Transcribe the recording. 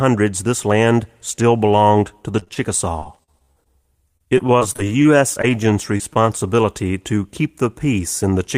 this land still belonged to the Chickasaw. It was the U.S. agent's responsibility to keep the peace in the